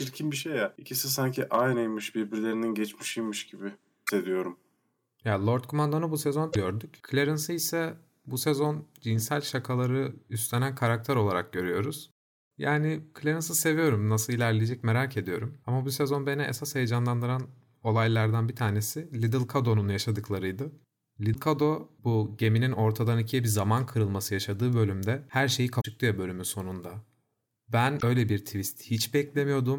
çirkin bir şey ya. İkisi sanki aynıymış birbirlerinin geçmişiymiş gibi hissediyorum. Ya Lord Kumandan'ı bu sezon gördük. Clarence'ı ise bu sezon cinsel şakaları üstlenen karakter olarak görüyoruz. Yani Clarence'ı seviyorum. Nasıl ilerleyecek merak ediyorum. Ama bu sezon beni esas heyecanlandıran olaylardan bir tanesi Little Cado'nun yaşadıklarıydı. Little Kado bu geminin ortadan ikiye bir zaman kırılması yaşadığı bölümde her şeyi çıktı ya bölümün sonunda. Ben öyle bir twist hiç beklemiyordum.